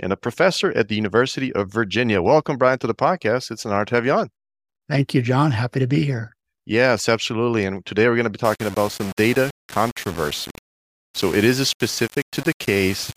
and a professor at the University of Virginia. Welcome, Brian, to the podcast. It's an honor to have you on. Thank you, Jon. Happy to be here. Yes, absolutely. And today we're going to be talking about some data controversy. So it is specific to the case